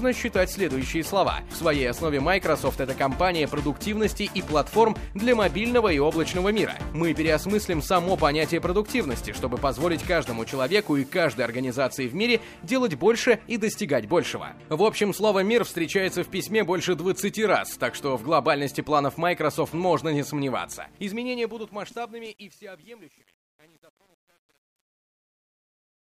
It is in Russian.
считать следующие слова. В своей основе Microsoft это компания продуктивности и платформ для мобильного и облачного мира. Мы переосмыслили переосмыслим само понятие продуктивности, чтобы позволить каждому человеку и каждой организации в мире делать больше и достигать большего. В общем, слово «мир» встречается в письме больше 20 раз, так что в глобальности планов Microsoft можно не сомневаться. Изменения будут масштабными и всеобъемлющими. Они затронут каждый аспект устройства корпорации,